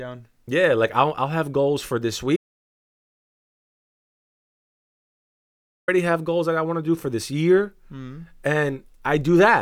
down. Yeah, like I'll I'll have goals for this week already have goals that I want to do for this year, mm. and I do that.